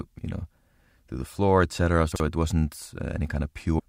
you know, through the floor, etc. So it wasn't uh, any kind of pure